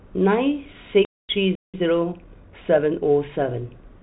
nine six three zero seven O seven